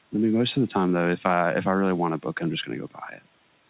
I mean, most of the time though, if I if I really want a book, I'm just going to go buy it.